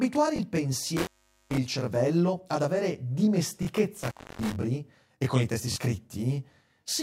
Abituare il pensiero il cervello ad avere dimestichezza libri e con i testi scritti